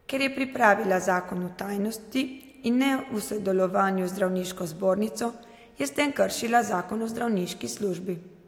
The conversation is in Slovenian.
Ker je pripravila zakon v tajnosti in ne v sodelovanju z zdravniško zbornico, je s tem kršila zakon o zdravniški službi.